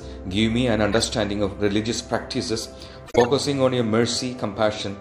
give me an understanding of religious practices, focusing on your mercy, compassion,